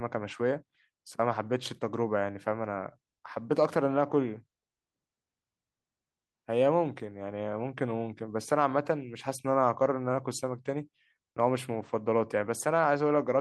سمكة مشوية بس انا ما حبيتش التجربة يعني فاهم انا حبيت اكتر ان انا اكل هي ممكن يعني ممكن وممكن بس انا عامه مش حاسس ان انا هقرر ان انا اكل سمك تاني ان هو مش من مفضلاتي يعني بس انا عايز اقول لك جربت